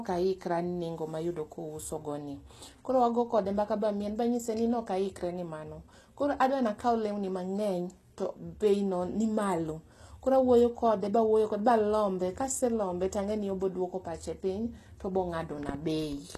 nokaikra ne nengo mayudo kousogoni. Koro wagokode mbaka ba mien ba nyise ni nokaikra nemano. Koro adwani akau lewni mang'eny to bei no ni malo, koro awuoyo kode ba wuoyo kode ba lombe kase lombe tang'eni oboduoko pache piny tobong'ado na bei.